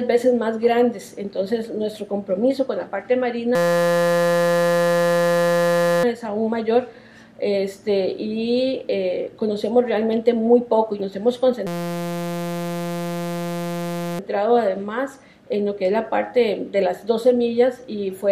veces más grandes, entonces nuestro compromiso con la parte marina es aún mayor este, y eh, conocemos realmente muy poco y nos hemos concentrado además en lo que es la parte de las dos semillas y fuera